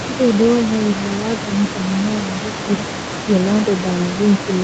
Gũtirĩ ũndũ wongagĩrĩra wathani ta hinya wa gũkira Leonardo da Vinci